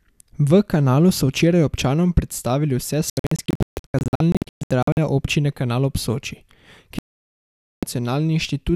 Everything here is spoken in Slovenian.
V Kanalu so včeraj občanom predstavili vseslovenski projekt Kazalniki zdravja občine Kanal ob Soči, ki Nacionalni inštitut